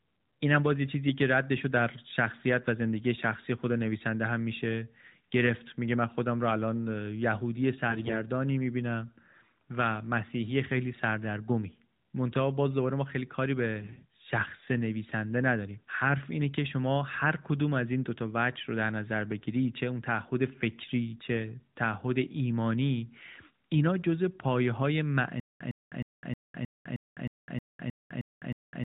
اینم باز یه چیزی که ردش رو در شخصیت و زندگی شخصی خود نویسنده هم میشه گرفت میگه من خودم رو الان یهودی سرگردانی میبینم و مسیحی خیلی سردرگمی منتها باز دوباره ما خیلی کاری به شخص نویسنده نداریم حرف اینه که شما هر کدوم از این دوتا وجه رو در نظر بگیری چه اون تعهد فکری چه تعهد ایمانی اینا جز پایه های معنی